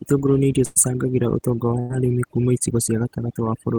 Itũngũrũ nĩ irio cicangagĩra ũtonga wa arĩmi kũma icigo cia gatagatĩ wa bũrũri